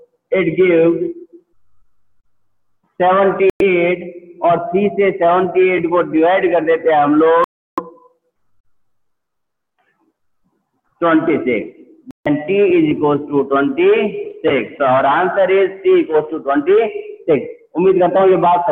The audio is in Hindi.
इट गिव सेवेंटी एट और थ्री से सेवेंटी एट को डिवाइड कर देते हैं हम लोग twenty six then t is equals to 26 और answer is t equals to 26 उम्मीद करता हूँ ये बात